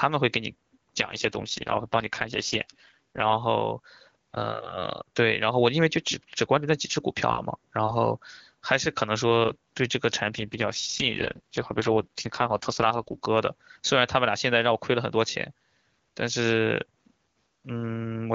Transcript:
他们会给你讲一些东西，然后会帮你看一些线，然后呃，对，然后我因为就只只关注那几只股票嘛，然后还是可能说对这个产品比较信任，就好比说我挺看好特斯拉和谷歌的。虽然他们俩现在让我亏了很多钱，但是嗯，我